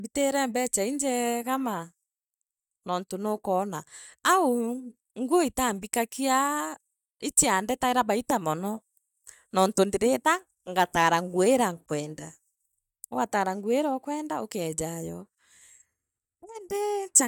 ichiambitine mbecha injeega maa nontu nukwora au nguu itambikagia ichiandetaira baita mono nontu ndiriita ngataara nguu iria nkwenda ugataara nguu iria ukwenda ukeejayo, indii